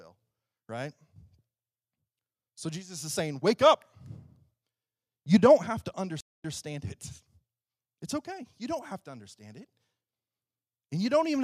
will, right? So Jesus is saying, Wake up. You don't have to understand it. It's okay. You don't have to understand it. And you don't even